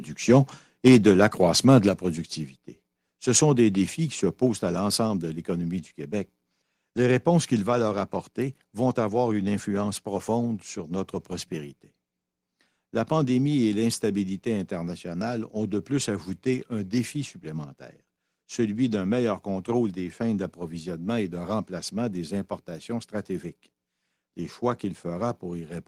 production et de l'accroissement de la productivité. Ce sont des défis qui se posent à l'ensemble de l'économie du Québec. Les réponses qu'il va leur apporter vont avoir une influence profonde sur notre prospérité. La pandémie et l'instabilité internationale ont de plus ajouté un défi supplémentaire celui d'un meilleur contrôle des fins d'approvisionnement et de remplacement des importations stratégiques. Les choix qu'il fera pour y